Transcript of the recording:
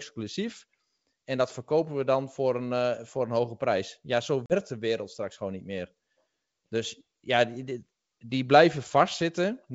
exclusief. En dat verkopen we dan voor een, eh, voor een hoge prijs. Ja, zo werkt de wereld straks gewoon niet meer. Dus ja, die, die blijven vastzitten.